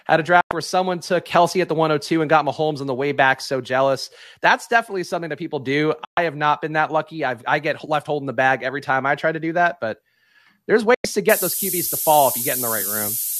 had a draft where someone took Kelce at the 102 and got Mahomes on the way back. So jealous. That's definitely something that people do. I have not been that lucky. I've, I get left holding the bag every time I try to do that, but there's ways to get those QBs to fall if you get in the right room.